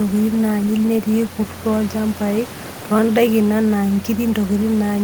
ontokitin naanyil netii irkurt lolchambai toondaikin enaa nkiri ntokitin naaninyil